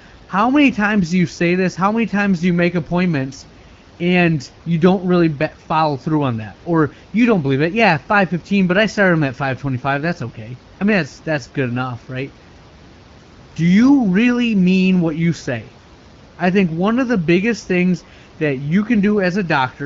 How many times do you say this? How many times do you make appointments and you don't really follow through on that, or you don't believe it? Yeah, five fifteen, but I started them at five twenty five. That's okay. I mean, that's that's good enough, right? Do you really mean what you say? I think one of the biggest things that you can do as a doctor,